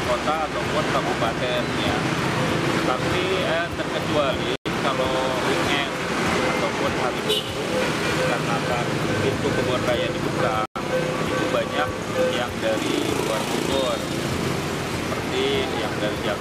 kota ataupun kabupaten ya tapi eh, terkecuali kalau Indonesia itu banyak yang dari luar Bogor seperti yang dari